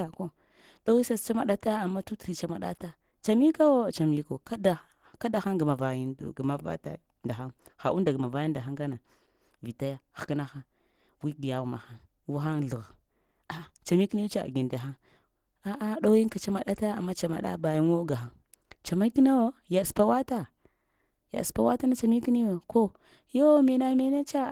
tsa, ko ɗowi sə tsamaɗata amma tutri tsamaɗata, tsamikawo tsamiku kadah kadahəŋ gamavayiy, gamavataɗ nda həy, ha unnda gamavayiŋ nda həŋ kana, vitaya həkna həŋ gui gə yaghw nahay guhəy zləgh, a'a tsami kəniw tsa nda həy a'a ɗowyiŋ kə tsamaɗata amma tsamaɗa bayuŋuwo gahəŋ tsanik'niwo? Yaɗ səpawata, yaɗ səpawata na tsamikniwo? Ko yo mena-mene tsa